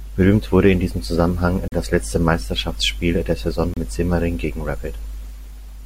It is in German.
Berühmt wurde in diesem Zusammenhang das letzte Meisterschaftsspiel der Saison mit Simmering gegen Rapid.